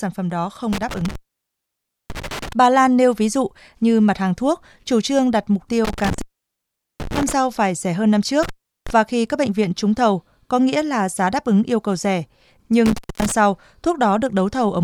sản phẩm đó không Bà Lan nêu ví dụ như mặt hàng thuốc, chủ trương đặt mục tiêu sau phải rẻ hơn năm trước. Và khi các bệnh viện trúng thầu, có nghĩa là giá đáp ứng yêu cầu rẻ nhưng sau, thuốc đó được đấu thầu ở